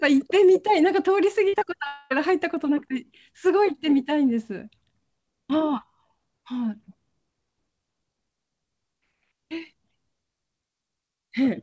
パー行ってみたい。なんか通り過ぎたことど、入ったことなくて、すごい行ってみたいんです。ああ、はい。へ